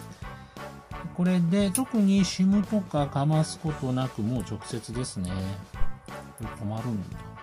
これで特にシムとかかますことなくもう直接ですね。これ止まるんだ。へ